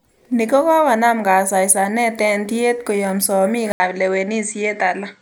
Ni kokonam kasaisanet ak tiet koyom somik ab lewenisiet alak.